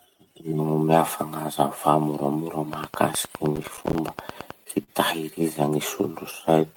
Afaky manome fagnazavà moramora mahakasiky ny fomba fitahiriza ny solosay